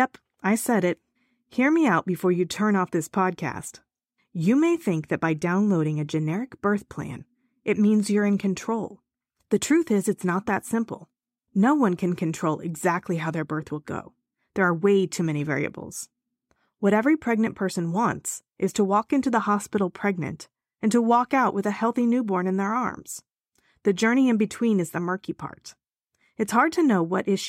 Yep, I said it. Hear me out before you turn off this podcast. You may think that by downloading a generic birth plan, it means you're in control. The truth is, it's not that simple. No one can control exactly how their birth will go. There are way too many variables. What every pregnant person wants is to walk into the hospital pregnant and to walk out with a healthy newborn in their arms. The journey in between is the murky part. It's hard to know what issues